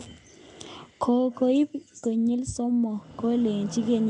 Kokoib konyil somok, kolerchin kenyit